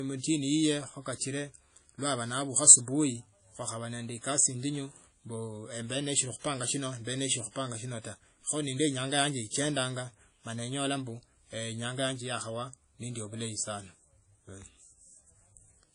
mtiri iye kho kachile bula naabukha asubuhi wakhabaa nende ekasi endinyu mbe neshili khupanga shina. Kho nindio enyanga yange echendanga onyola khunyola mbu inyanga yange yakhwaa bulayi sana.